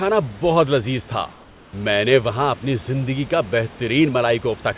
کھانا بہت لذیذ تھا۔ میں نے وہاں اپنی زندگی کا بہترین ملائی کوفتہ